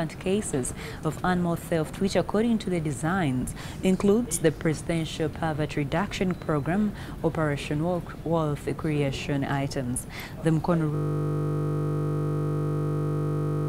cases of animal theft, which according to the designs includes the Presidential Poverty Reduction Program, Operation Wealth Creation items. The Mukono Munulo